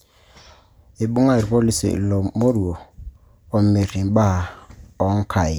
Eibung'a irpolisi ilo moruo omirr imbaa onkaai